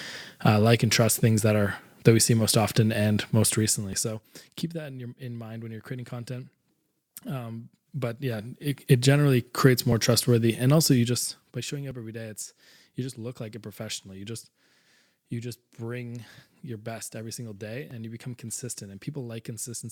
uh, like and trust things that that are that we see most often and most recently. So keep that in your in mind when you're creating content. Um, but yeah, it, it generally creates more trustworthy, and also you just by showing up every day, it's you just look like a professional. You just you just bring your best every single day and you become consistent and people like consistency